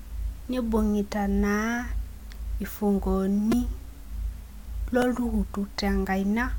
tenkaina